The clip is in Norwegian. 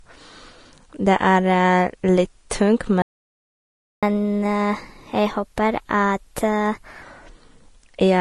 Det er litt tungt, men jeg håper at